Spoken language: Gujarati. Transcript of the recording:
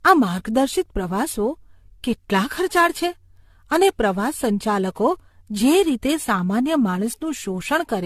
આ માર્ગદર્શિત પ્રવાસો કેટલા ખર્ચાળ છે અને પ્રવાસ સંચાલકો જે રીતે સામાન્ય માણસનું શોષણ કરે